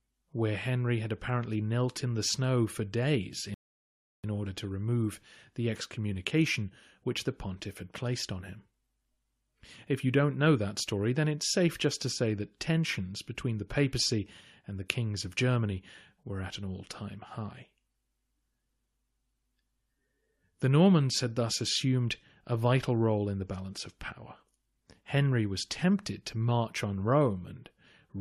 where Henry had apparently knelt in the snow for days in order to remove the excommunication which the pontiff had placed on him. If you don't know that story, then it's safe just to say that tensions between the papacy and the kings of Germany were at an all time high. The Normans had thus assumed a vital role in the balance of power. Henry was tempted to march on Rome and